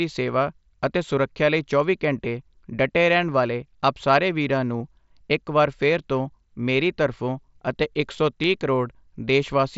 ਦੀ ਸੇਵਾ ਅਤੇ ਸੁਰੱਖਿਆ ਲਈ ਚੌਵੀਂ ਘੰਟੇ ਡਟੇ ਰਹਿਣ ਵਾਲੇ ਆਪ ਸਾਰੇ ਵੀਰਾਂ ਨੂੰ ਇਕ ਵਾਰ ਫਿਰ ਤੋਂ ਮੇਰੀ ਤਰਫ਼ੋਂ ਅਤੇ ਇਕ ਸੌ ਤੀਹ ਕਰੋੜ ਦੇਸ਼ਵਾਸੀਆਂ